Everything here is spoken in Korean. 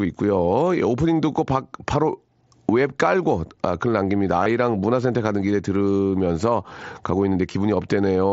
있고요. 예, 오프닝 듣고 바, 바로 웹 깔고 아, 글 남깁니다. 아이랑 문화센터 가는 길에 들으면서 가고 있는데 기분이 업되네요.